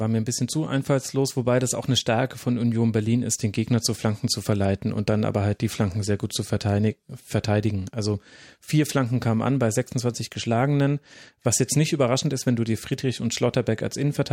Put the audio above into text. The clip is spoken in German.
war mir ein bisschen zu einfallslos, wobei das auch eine Stärke von Union Berlin ist, den Gegner zu Flanken zu verleiten und dann aber halt die Flanken sehr gut zu verteidigen. Also vier Flanken kamen an bei 26 geschlagenen, was jetzt nicht überraschend ist, wenn du dir Friedrich und Schlotterbeck als